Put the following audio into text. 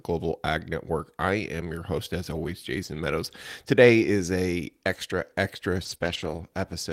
Global Ag Network. I am your host, as always, Jason Meadows. Today is a extra, extra special episode